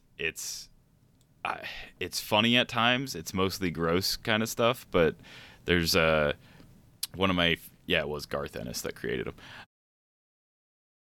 it's I, it's funny at times. It's mostly gross kind of stuff, but there's uh, one of my yeah, it was Garth Ennis that created him. Uh, one of my favorite